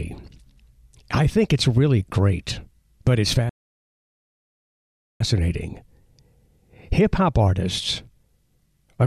I think it's really great, but it's fascinating. Hip hop artists are